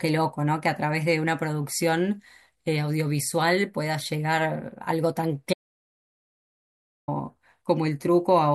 qué loco, ¿no? Que a través de una producción eh, audiovisual pueda llegar algo tan clásico como, como el truco a